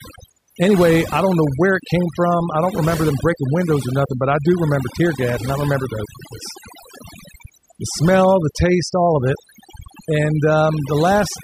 Anyway, I don't know where it came from. I don't remember them breaking windows or nothing, but I do remember tear gas, and I remember the this the smell, the taste, all of it. And um, the last